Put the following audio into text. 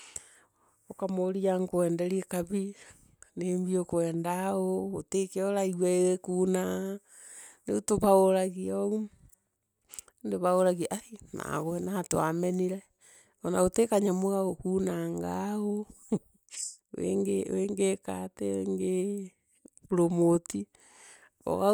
ukamuria nkwendesie kale, ni mei ukwendaa aau, utkio uraigua ikigunaa. miu tubauuragii ooo, indi baauragia ai nawe natea wamenire ona uti kanyamu ka gukuunanga aau wingi wingikatea ngi promote ooou